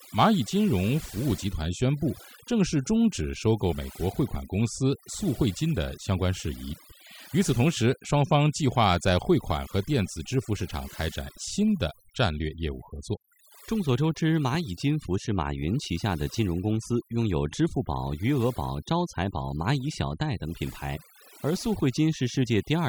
蚂蚁金融服务集团宣布正式终止收购美国汇款公司速汇金的相关事宜。与此同时，双方计划在汇款和电子支付市场开展新的战略业务合作。众所周知，蚂蚁金服是马云旗下的金融公司，拥有支付宝、余额宝、招财宝、蚂蚁小贷等品牌。而速汇金是世界第二